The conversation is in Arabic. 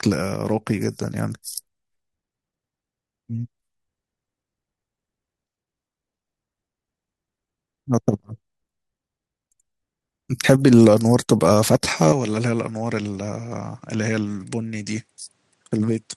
آه، راقي جدا يعني مم. اه طبعا بتحبي الانوار تبقى فاتحه ولا اللي هي الانوار ال- اللي هي البني دي في البيت